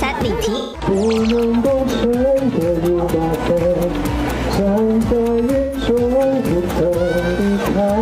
伞礼婷